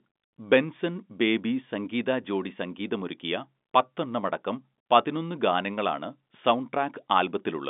Benson Baby സംഗീത ജോഡി സംഗീതമൊരുക്കിയ പത്തെണ്ണമടക്കം പതിനൊന്ന് ഗാനങ്ങളാണ് സൗണ്ട്ട്രാക്ക് ആൽബത്തിലുള്ളത്.